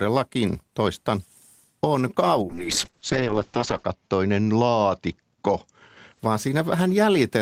todellakin, toistan, on kaunis. Se ei ole tasakattoinen laatikko – vaan siinä vähän jäljitellään